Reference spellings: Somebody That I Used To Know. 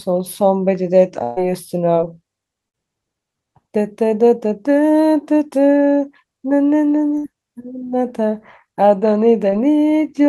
musun? Somebody That I Used To Know. Dı dı dı dı dı dı dı. Nı nı nı nı. Nı da. I don't need, I need your